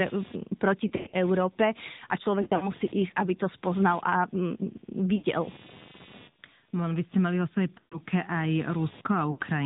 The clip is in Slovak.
proti tej Európe a človek tam musí ísť, aby to spoznal a mm, videl. Mon, vy ste mali o svojej ponuke aj Rusko a Ukrajinu